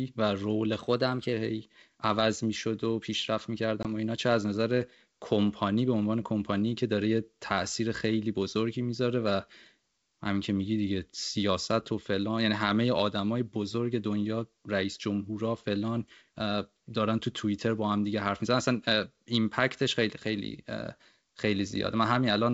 و رول خودم که هی عوض میشد و پیشرفت میکردم و اینا چه از نظر کمپانی به عنوان کمپانی که داره یه تاثیر خیلی بزرگی میذاره و همین که میگی دیگه سیاست و فلان یعنی همه آدمای بزرگ دنیا رئیس جمهورا فلان دارن تو توییتر با هم دیگه حرف میزنن اصلا ایمپکتش خیلی خیلی خیلی زیاده من همین الان